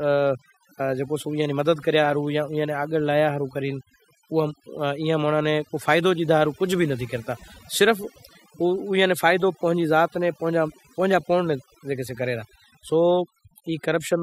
مدد کریا ہاروں اینی مدد کریا ہاروں تیار نتھی اینو کوئی فائدو نتھی کرتا صرف او ایئاں ناں فائدو صرف پانجی ذات نو صرف پانجو پانڑ ناں کری ریا تو ای کرپشن